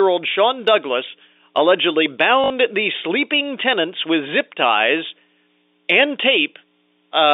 old Sean Douglas, allegedly bound the sleeping tenants with zip ties and tape uh,